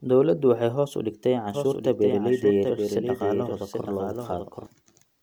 Dawladdu waxay hoos u dhigtay cashuurta beeralayda yar yar si dhaqaalahooda kor loogu qaado.